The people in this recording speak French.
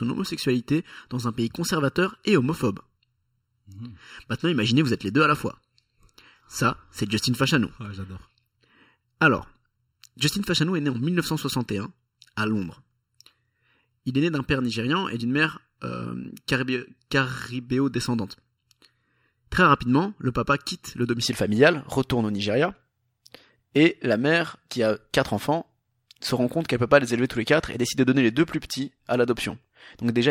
homosexualité dans un pays conservateur et homophobe. Mhm. Maintenant, imaginez vous êtes les deux à la fois. Ça, c'est Justin Fachanou. Ah, j'adore. Alors, Justin Fachano est né en 1961 à Londres. Il est né d'un père nigérian et d'une mère euh, caribéo-descendante. Très rapidement, le papa quitte le domicile familial, retourne au Nigeria, et la mère, qui a quatre enfants, se rend compte qu'elle ne peut pas les élever tous les quatre et décide de donner les deux plus petits à l'adoption. Donc déjà,